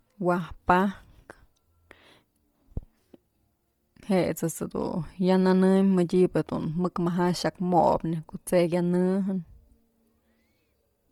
waj pajkë, je'e ëjt's jedun ya nënëm mëdyëbë dun mëk maja yak mobë neyj ko'o t'sey kanëjën.